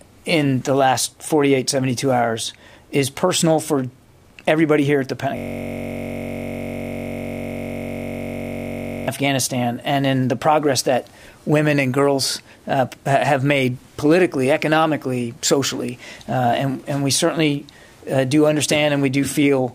in the last 48, 72 hours is personal for everybody here at the Pentagon. Afghanistan and in the progress that women and girls uh, have made politically, economically, socially. Uh, and, and we certainly uh, do understand and we do feel